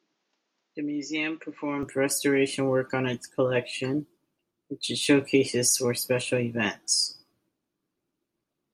The museum performs restoration work on its collection, which it showcases for special events.